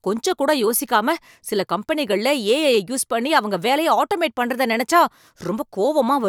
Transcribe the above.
கொஞ்சம் கூட யோசிக்காம, சில கம்பெனிகள்ல ஏஐய யூஸ் பண்ணி அவங்க வேலைய ஆட்டோமேட் பண்றத நினைச்சா ரொம்ப கோவமா